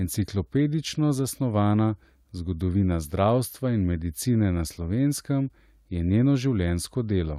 Enciklopedično zasnovana Zgodovina zdravstva in medicine na Slovenskem je njeno življenjsko delo.